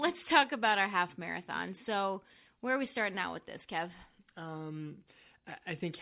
let's talk about our half marathon. So, where are we starting out with this, Kev? Um, I think